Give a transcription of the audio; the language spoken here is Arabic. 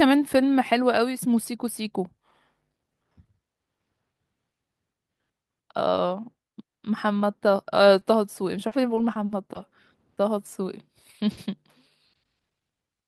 كمان فيلم حلو قوي اسمه سيكو سيكو آه محمد طه آه طه دسوقي مش عارفة ليه بقول محمد طه طه دسوقي